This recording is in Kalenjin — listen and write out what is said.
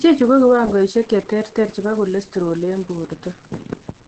Ichechuu ko kiwangoisiek cheterter chebo cholesterol en borto